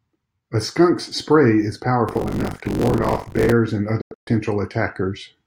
A skunk's spray is powerful enough to ward off bears and other potential attackers.